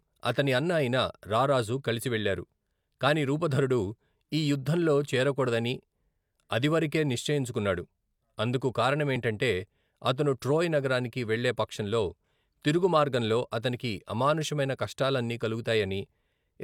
అతని అన్న అయిన రారాజ కలిసివెళ్లారు, కాని రూపధరుడు, ఈ యుద్దంలో చేరకూడదని, అదివరకే నిశ్చయించుకున్నాడు అందుకు కారణమేoటoటే అతను ట్రోయ్ నగరానికి వెళ్లే పక్షంలో, తిరుగుమార్గంలో, అతనికి అమానుషమైన కష్టాలన్నీ కలుగుతాయనీ,